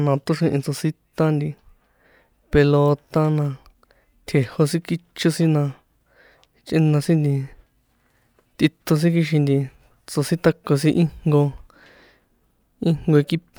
na toxrihi̱n tsositan nti pelota na, tjejo sin kícho sin, na chꞌena sin nti tꞌiṭon sin kixin nti tsositako sin íjnko, íjnko equipo